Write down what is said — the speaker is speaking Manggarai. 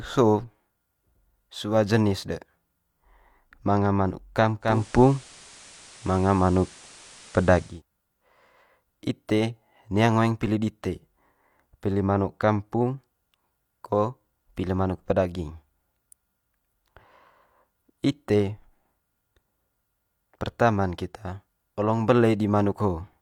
so'o sua jenis de manga manuk kampung manga manuk pedaging. Ite nia ngoeng pili dite, pili manuk kampung ko pili manuk pedaging. Ite pertama'n keta olong mbele di manuk ho'o